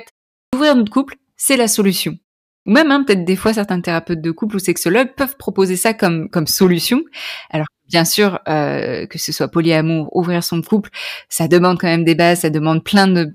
fait, d'ouvrir notre couple, c'est la solution ou même hein, peut-être des fois certains thérapeutes de couple ou sexologues peuvent proposer ça comme, solution. Alors bien sûr, euh, que ce soit polyamour, ouvrir son couple, ça demande quand même des bases, ça demande plein de,